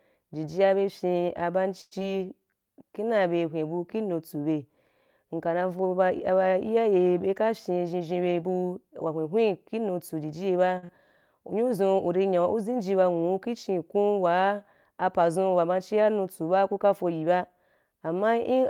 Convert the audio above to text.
i jijia be fyen a banchìi kinde bye hwe abu ki nutsu be nka na vou ba iyaye be ka fyen zhen zhen be bu wa hwenhwen i nutsu ajiji ye ba nyunu zun wuri nya u zen ji ba abwu ki chi kun wa apa zun wa ma chia nutsu ba ku ka fo yi ba ama i